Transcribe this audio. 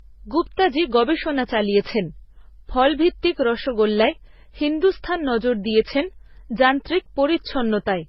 গুপ্তাজি গবেষণা চালিয়েছেনফলভিত্তিক রসগোল্লায়হিন্দুস্থান নজর দিয়েছেনযান্ত্রিক পরিচ্ছন্নতায়